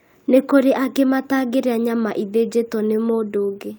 nĩ kũrĩ angĩ matangĩrĩa nyama ĩthĩnjĩtwo nĩ mũndũ ũngĩ